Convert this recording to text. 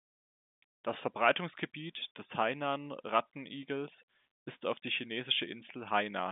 Das Verbreitungsgebiet des Hainan-Rattenigels ist auf die chinesische Insel Hainan